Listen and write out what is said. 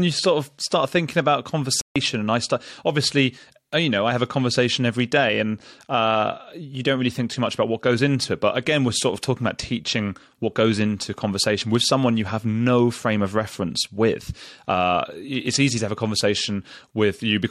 you sort of start thinking about conversation, and I start obviously uh, you know, I have a conversation every day, and uh, you don't really think too much about what goes into it. But again, we're sort of talking about teaching what goes into conversation with someone you have no frame of reference with. Uh, it's easy to have a conversation with you because